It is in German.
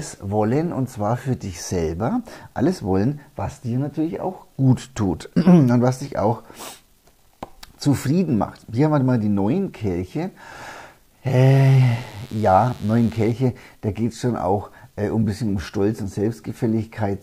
wollen und zwar für dich selber, alles wollen, was dir natürlich auch gut tut und was dich auch zufrieden macht. Hier haben wir halt mal die Neuenkirche. Äh, ja, neuen Neuenkirche, da geht es schon auch äh, ein bisschen um Stolz und Selbstgefälligkeit